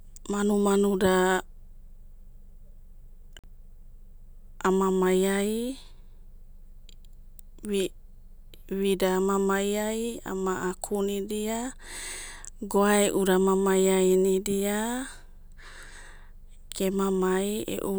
manu manuda, ama mai'ai vi'da ama maiai, ama akinida, goaeu'da ama mai'ai nida ema mai e'u